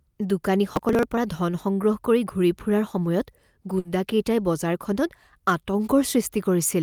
দোকানীসকলৰ পৰা ধন সংগ্ৰহ কৰি ঘূৰি ফুৰাৰ সময়ত গুণ্ডাকেইটাই বজাৰখনত আতংকৰ সৃষ্টি কৰিছিল।